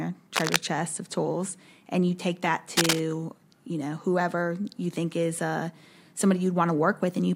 your treasure chest of tools, and you take that to you know whoever you think is uh, somebody you'd want to work with, and you